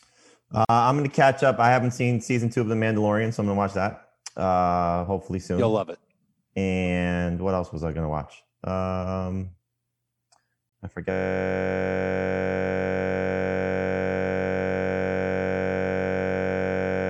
uh, I'm going to catch up. I haven't seen season two of The Mandalorian, so I'm going to watch that. Uh, hopefully soon. You'll love it. And what else was I going to watch? Um, I forget